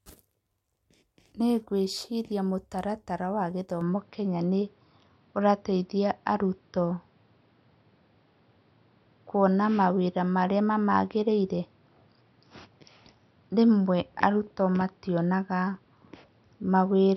Nĩ ngwĩciria mũtaratara wa gĩthomo Kenya nĩ ũrateithia arutwo kuona mawĩra marĩa mamagĩrĩire. Rĩmwe arutwo mationaga mawĩra